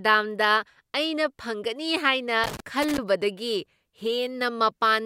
ꯑꯝꯁ꯭ꯇꯔꯗꯥꯝꯗ ꯑꯩꯅ ꯐꯪꯒꯅꯤ ꯍꯥꯏꯅ ꯈꯜꯂꯨꯕꯗꯒꯤ ꯍꯦꯟꯅ ꯃꯄꯥꯟꯗ